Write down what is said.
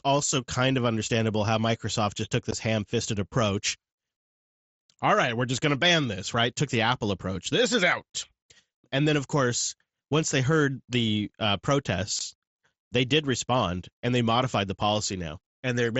also kind of understandable how Microsoft just took this ham fisted approach. All right, we're just going to ban this, right? Took the Apple approach. This is out. And then, of course, once they heard the uh, protests, they did respond and they modified the policy now. And they're